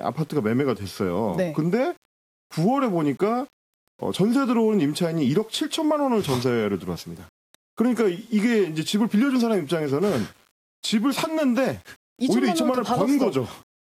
아파트가 매매가 됐어요. 네. 근데 9월에 보니까 어, 전세 들어오는 임차인이 1억 7천만 원을 전세를 들어왔습니다. 그러니까 이게 이제 집을 빌려준 사람 입장에서는 집을 샀는데 오히려 2천만 원을 번 거죠.